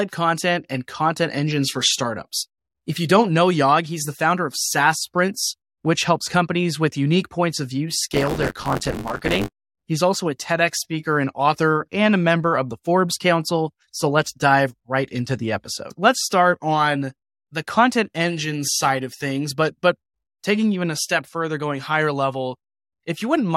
led content and content engines for startups. If you don't know Yaag, he's the founder of SaaS Sprints, which helps companies with unique points of view scale their content marketing. He's also a TEDx speaker and author and a member of the Forbes Council. So let's dive right into the episode. Let's start on the content engine side of things, but but taking even a step further, going higher level, if you wouldn't